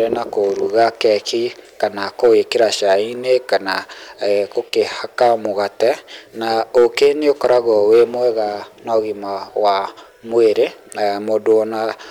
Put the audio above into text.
na kũruga keki kana kũwĩkĩra chai-inĩ kana eeh gũkĩhaka mũgate na ũkĩ nĩ ũkoragwo wĩ mwega na ũgima wa mwĩrĩ, mũndũ ona